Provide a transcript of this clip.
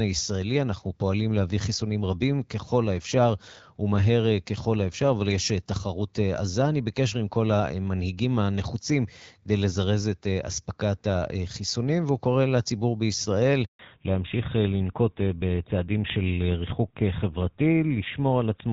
הישראלי. אנחנו פועלים להביא חיסונים רבים ככל האפשר. ומהר אה, ככל האפשר, אבל יש אה, תחרות אה, עזה. אני בקשר עם כל המנהיגים הנחוצים כדי לזרז את אספקת החיסונים, והוא קורא לציבור בישראל להמשיך לנקוט בצעדים של ריחוק חברתי, לשמור על עצמו,